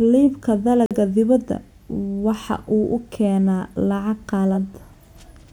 Iibka dalagga dibadda waxa uu keenaa lacag qalaad.